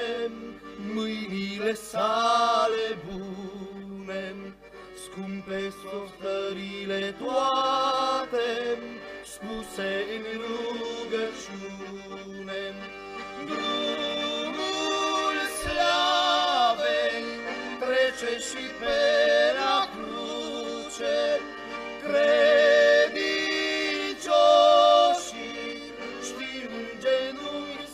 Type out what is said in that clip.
mâinile sale bune, scumpe softările toate, spuse în rugăciune. Drumul slavei trece și pe la cruce, crede